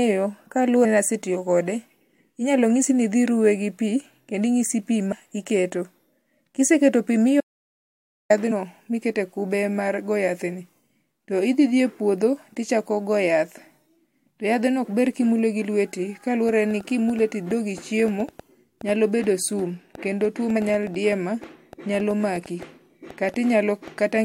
kaluwore ni nasetiyokode inyalo nyisi ni idhi ruwe gi pi kendo inyisi pi ma iketo. Kiseketo pi yadh no miketo e kube mar go yath ni to i idhi epuodho to ichako go yath. To yadh no ok ber kimule gi luote kalure ni kimule tiduogo ichiemo nyalo bedo sum kendo tuo mar nyaldiema nyalo maki. Kata